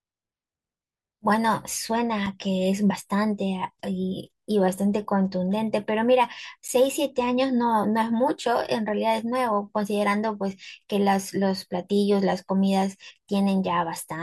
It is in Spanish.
Bueno, suena que es bastante ah, y, y bastante contundente, pero mira, 6 7 años no, no es mucho, en realidad es nuevo, considerando pues que las, los platillos, las comidas tienen ya bastante